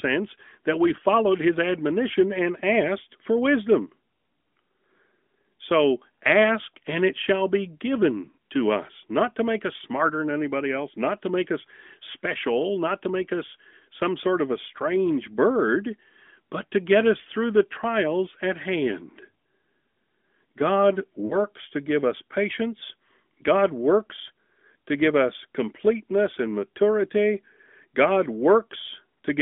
sense, that we followed his admonition and asked for wisdom. So ask and it shall be given to us, not to make us smarter than anybody else, not to make us special, not to make us some sort of a strange bird, but to get us through the trials at hand. God works to give us patience. God works to give us completeness and maturity. God works to